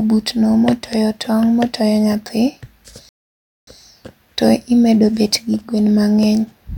obutno mooyo tong' motoyo nyathi, to imedo bet gi gwen mang'eny.